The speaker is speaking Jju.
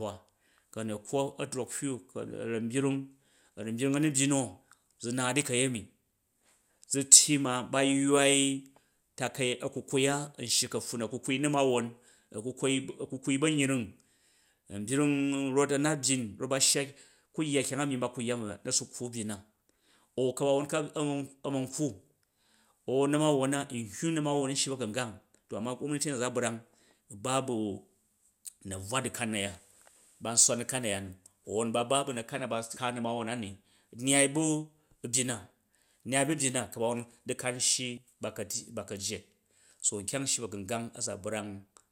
a̱hur ku̱ a̱nyekkwo a̱ drok hyuu, ku a̱ranbyung a̱ranbyung a̱ nu byin no zu naat dika̱yemi zu̱ tyyi ma ba yywai takai a̱kukwai ma̱mawon a̱kukwai, a̱kukwai ba̱nyring, a̱mbyung rot a̱ nat layin rot ba hya ku yya kyang a̱ myimm ba kụ yya mini ba na̱su kkwa u byin na, au ka̱bawon ka au-a̱ man kkwu au na̱mawon na, nhyuu ma̱mawon a̱n shyi ba̱gungang to ama gomnati na za brangu̱ ba bu̱ na̱bvwa du̱kan a̱ya ban nswa na̱kan a̱ya ni a̱won ba bu̱ na̱kan na baka ra̱ma̱won na ni nyai ba̱ u̱ byin na, nyai ba̱ u̱ byin na ka̱bawon, du̱kan n shyi ba ka̱ tyi ba ka̱ jjet, so nkyang n shyi ba̱gimgang a za brang